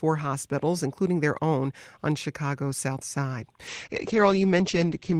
four hospitals, including their own, on Chicago's South Side. Carol, you mentioned